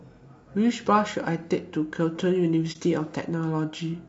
Which Bus should I Take to Curtin University of Technology